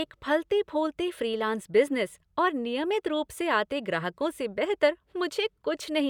एक फलते फूलते फ्रीलांस बिज़नेस और नियमित रूप से आते से ग्राहकों से बेहतर मुझे कुछ नहीं